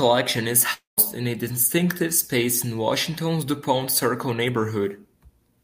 Collection is housed in a distinctive space in Washington's Dupont Circle neighborhood.